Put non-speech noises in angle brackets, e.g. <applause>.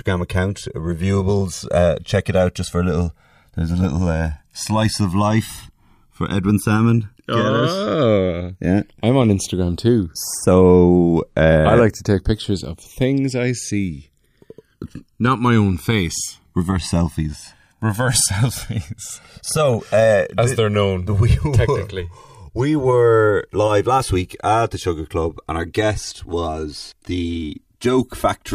account, reviewables. Uh, check it out just for a little. There's a little uh, slice of life for Edwin Sammon oh, it? yeah. I'm on Instagram too. So uh, I like to take pictures of things I see, not my own face. Reverse selfies. Reverse <laughs> selfies. So uh, as the, they're known, <laughs> we technically. We were live last week at the Sugar Club, and our guest was the joke factory,